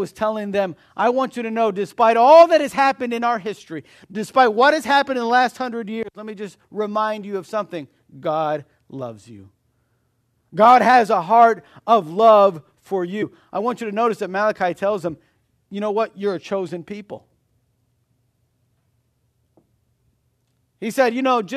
was telling them, I want you to know, despite all that has happened in our history, despite what has happened in the last hundred years, let me just remind you of something God loves you. God has a heart of love for you. I want you to notice that Malachi tells them, you know what? You're a chosen people. He said, you know,